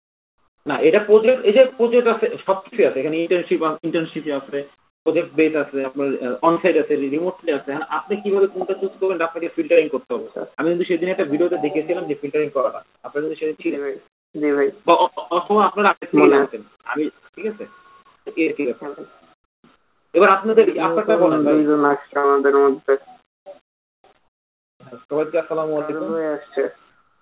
না এটা প্রজেক্ট এই যে প্রজেক্ট আছে সবকিছু আছে এখানে ইন্টার্নশিপ ইন্টার্নশিপ আছে প্রজেক্ট বেস আছে আপনার অনসাইট আছে রিমোটলি আছে হ্যাঁ, আপনি কিভাবে কোনটা চুজ করবেন আপনাকে ফিল্টারিং করতে হবে আচ্ছা। আমি কিন্তু সেদিন একটা ভিডিওতে দেখেছিলাম যে ফিল্টারিং করাটা আপনারা কিন্তু সেদিন ছিলেন জি অথবা আপনারা আগে জানতেন আমি ঠিক আছে এর কি ব্যাপার হ্যাঁ এবার আপনাদের আপনারটা বলেন ভাই আমাদের মধ্যে হ্যাঁ, সবাইকে আসসালামু আলাইকুম আসছে